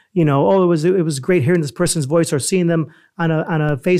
You know, oh, it was it was great hearing this person's voice or seeing them on a on a